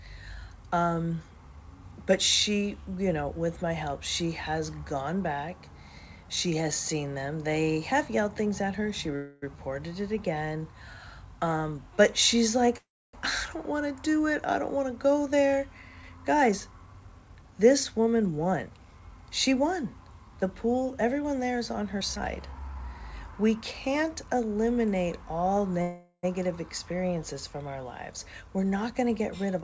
Um, but she, you know, with my help, she has gone back she has seen them. They have yelled things at her. She reported it again. Um, but she's like, I don't want to do it. I don't want to go there. Guys, this woman won. She won. The pool, everyone there is on her side. We can't eliminate all negative experiences from our lives. We're not going to get rid of